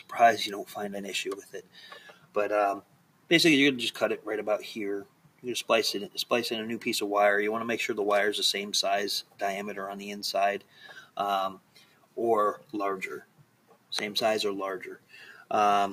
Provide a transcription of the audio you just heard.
surprise you don't find an issue with it. But um, basically, you're gonna just cut it right about here. You're gonna splice it, splice in a new piece of wire. You want to make sure the wire is the same size diameter on the inside, um, or larger, same size or larger. Um,